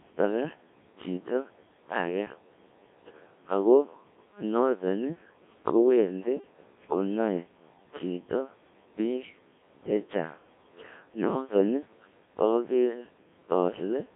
mpaka chitoo age ako notoon kowendii konai chitoo biik che chaang notoon ii agere ale